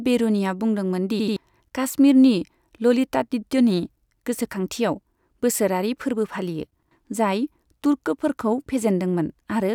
बेरूनिआ बुंदोंमोन दि काश्मीरनि ललितादित्यनि गोसोखांथियाव बोसोरारि फोर्बो फालियो, जाय तुर्कफोरखौ फेजेनदोंमोन आरो